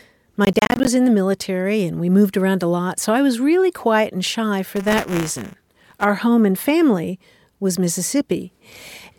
My dad was in the military and we moved around a lot, so I was really quiet and shy for that reason. Our home and family was Mississippi.